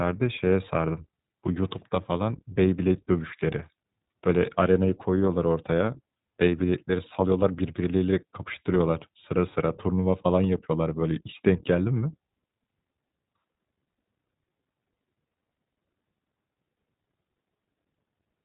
şeye sardım. Bu YouTube'da falan Beyblade dövüşleri. Böyle arenayı koyuyorlar ortaya. Beyblade'leri salıyorlar birbirleriyle kapıştırıyorlar. Sıra sıra turnuva falan yapıyorlar böyle. Hiç denk geldin mi?